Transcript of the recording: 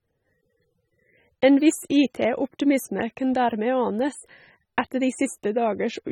En viss IT-optimisme kan dermed anes, etter de siste dagers